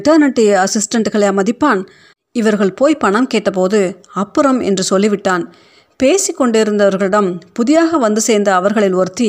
maternity அசிஸ்டண்ட்களை மதிப்பான் இவர்கள் போய் பணம் கேட்டபோது அப்புறம் என்று சொல்லிவிட்டான் பேசி கொண்டிருந்தவர்களிடம் புதியாக வந்து சேர்ந்த அவர்களில் ஒருத்தி